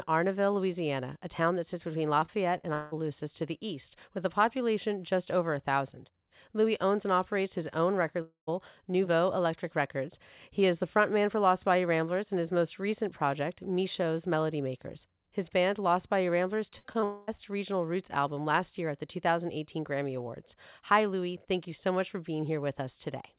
Arnaudville, Louisiana, a town that sits between Lafayette and Opelousas to the east, with a population just over a thousand. Louis owns and operates his own record label, Nouveau Electric Records. He is the frontman for Lost Bayou Ramblers and his most recent project, Michot's Melody Makers. His band, Lost Bayou Ramblers, took home Best Regional Roots Album last year at the 2018 Grammy Awards. Hi, Louis. Thank you so much for being here with us today.